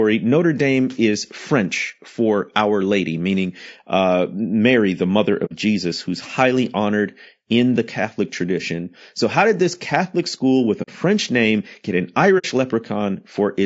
Notre Dame is French for Our Lady, meaning uh, Mary, the mother of Jesus, who's highly honored in the Catholic tradition. So how did this Catholic school with French name get an Irish leprechaun for